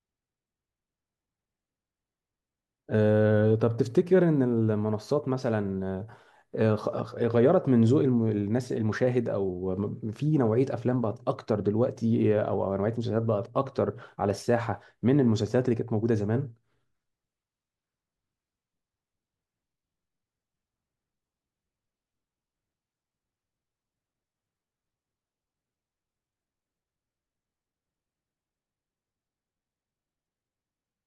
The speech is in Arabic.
آه طب تفتكر ان المنصات مثلا غ- غيرت من ذوق الم- الناس المشاهد او م- في نوعيه افلام بقت اكتر دلوقتي او أو نوعيه مسلسلات بقت اكتر على الساحه من المسلسلات اللي كانت موجوده زمان